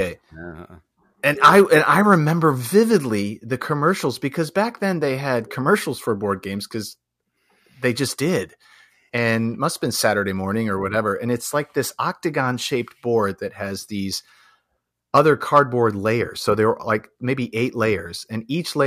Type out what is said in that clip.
Uh-huh. And I and I remember vividly the commercials because back then they had commercials for board games because they just did, and must have been Saturday morning or whatever. And it's like this octagon shaped board that has these other cardboard layers. So there were like maybe eight layers, and each